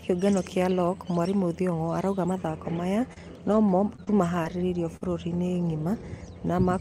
kĩũngano gia loc mwarimũ Thiong'o arauga mathako maya nũ mo tu maharererio bũrũrĩnĩ ng'ima na